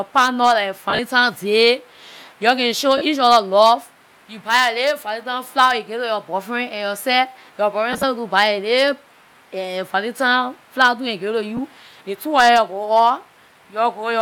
partner on valentine day, yor can show eachoda love. You buy yor ley valentine flower and you give to yor boyfriend, and yourself, yor boyfriend seh too buy his ley valentine flower too and give it to you. The two of yor go out- yor go